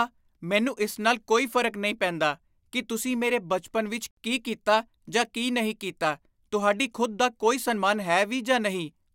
ਮੈਨੂੰ ਇਸ ਨਾਲ ਕੋਈ ਫ਼ਰਕ ਨਹੀਂ ਪੈਂਦਾ ਕੀ ਤੁਸੀਂ ਮੇਰੇ ਬਚਪਨ ਵਿੱਚ ਕੀ ਕੀਤਾ ਜਾਂ ਕੀ ਨਹੀਂ ਕੀਤਾ ਤੁਹਾਡੀ ਖੁਦ ਦਾ ਕੋਈ ਸਨਮਾਨ ਹੈ ਵੀ ਜਾਂ ਨਹੀਂ!